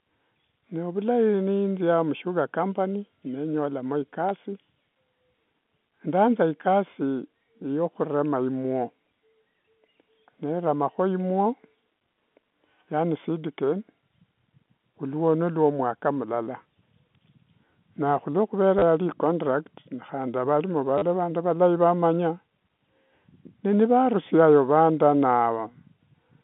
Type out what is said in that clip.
Novulai nethia musugar company nenyolamo ekasi. Ndaanza ikasi yokhurema imwo, neremakho imwo, yani cidicane huluono lwo mwaka mlala, nakhuluokhuvera yali icontract, ne handi valimo valiva vandu valai vamanya ne vandusiayo nivandaa avundu